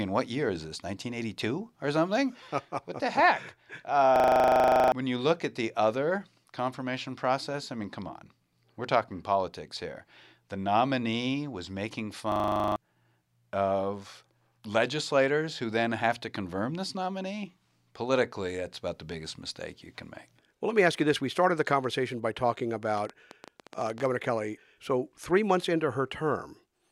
mean, what year is this? 1982 or something? what the heck? Uh, when you look at the other confirmation process, I mean, come on. We're talking politics here. The nominee was making fun of legislators who then have to confirm this nominee, politically, that's about the biggest mistake you can make. Well, let me ask you this. We started the conversation by talking about uh, Governor Kelly. So, three months into her term,